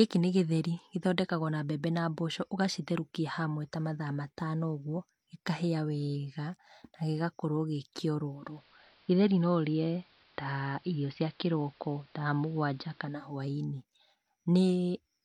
Gĩkĩ nĩ Gĩtheri. Gĩthondekagwo na mbembe na mboco, ũgacitherũkia hamwe ta mathaa matano ũguo, gĩkahia wega, na gĩgakorwo gĩ kĩororo. Gĩtheri no ũrĩe ta irio cia kĩroko, thaa mũgwanja, kana hwainĩ. Nĩ